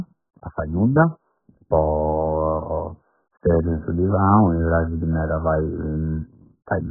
a fai nudda po sterriu in su divau, mi prascidi meda fai, fai